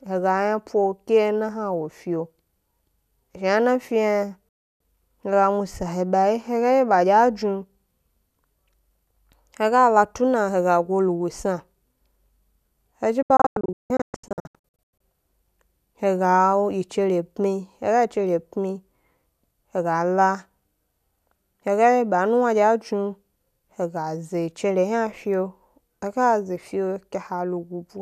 He ga 'yna puo ke ena hna wo fio, shna ena fio, shna fio hna he ga mu 'sa he bawye, he ga wye ba dye a jnu, he ga la tu na he ga go lugu sna, he zhi ba lugu hna sna, he ga wyichere pmi, he ga wyichere pmi, he ga wye ba e nuwna ɗye a jnu, he ga ze wyichere hna fio, he ga ze fio ke ha lugu bu